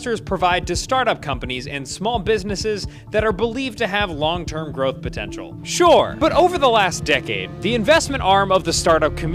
provide to startup companies and small businesses that are believed to have long-term growth potential. Sure, but over the last decade, the investment arm of the startup